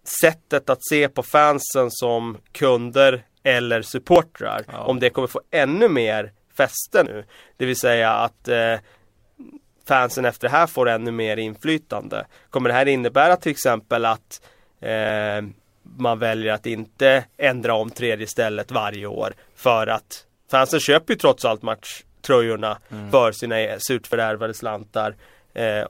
sättet att se på fansen som kunder eller supportrar. Ja. Om det kommer få ännu mer fäste nu. Det vill säga att eh, fansen efter det här får ännu mer inflytande. Kommer det här innebära till exempel att eh, man väljer att inte ändra om tredje stället varje år för att fansen köper ju trots allt matchtröjorna mm. för sina surt förvärvade slantar. Eh,